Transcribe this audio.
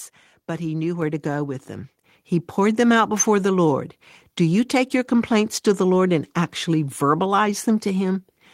but he knew where to go with them. He poured them out before the Lord. Do you take your complaints to the Lord and actually verbalize them to Him?